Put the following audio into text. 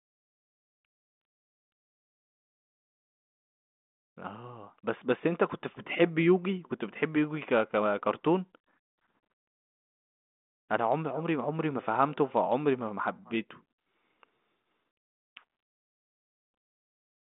اه بس بس انت كنت بتحب يوجي كنت بتحب يوجي ك... ككرتون انا عمري عمري عمري ما فهمته فعمري ما ما حبيته